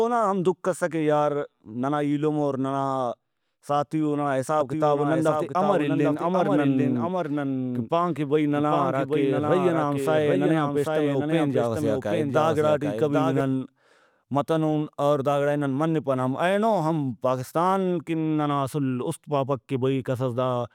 اونا ہم دکھ اسکہ یار ننا ایلم اور ننا ساتھی او ننا حساب کتابو نن دافتے امر اِلین امر نن پان کہ بھئی ننا ہراکہ رہی ئنا ہمسایہ اے ننے پیشتمہ او پین جاگہ سے آ کائے دا گڑاٹی کبھی بھی نن متنن اور دا گڑائے نن منپنہ ہم اینو ہم پاکستان کہ ننا اسُل اُست پاپک کہ بھئی کسس دا